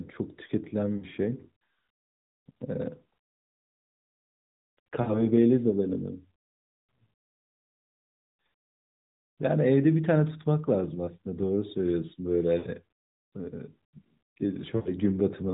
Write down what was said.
çok tüketilen şey. E, kahve Baileys olayını mı? Yani evde bir tane tutmak lazım aslında. Doğru söylüyorsun böyle hani e, gece- şöyle gün batımına